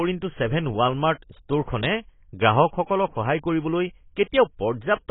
২৪x৭ Walmart ষ্টোৰখনে গ্ৰাহকসকলক সহায় কৰিবলৈ কেতিয়াও পৰ্যাপ্ত